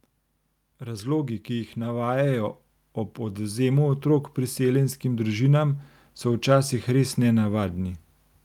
Razlogi, ki jih navajajo ob odvzemu otrok priseljenskim družinam, so včasih res nenavadni.